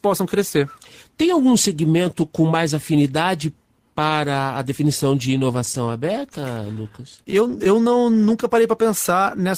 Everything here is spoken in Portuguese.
possam crescer. Tem algum segmento com mais afinidade para a definição de inovação aberta, Lucas? Eu, eu não, nunca parei para pensar nessa